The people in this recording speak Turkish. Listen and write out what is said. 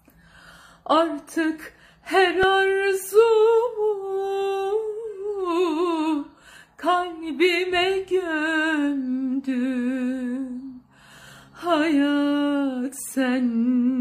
Artık her arzumu kalbime gömdüm Hayat sen